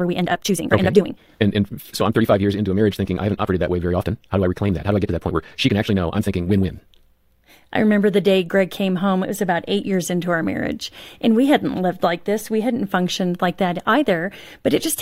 we end up choosing or okay. end up doing. And and so I'm 35 years into a marriage, thinking I haven't operated that way very often. How do I reclaim that? How do I get to that point where she can actually know I'm thinking win win? I remember the day Greg came home. It was about eight years into our marriage. And we hadn't lived like this. We hadn't functioned like that either. But it just